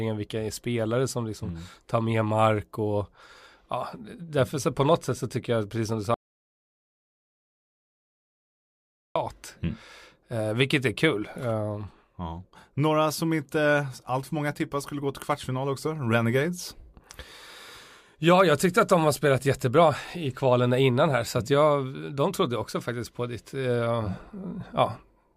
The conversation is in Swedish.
vilka är spelare som liksom mm. tar mer mark och Ja, därför så på något sätt så tycker jag, precis som du sa, resultat. Mm. Eh, vilket är kul. Eh. Ja. Några som inte alltför många tippar skulle gå till kvartsfinal också, Renegades. Ja, jag tyckte att de har spelat jättebra i kvalen innan här, så att jag, de trodde också faktiskt på ditt, eh, ja,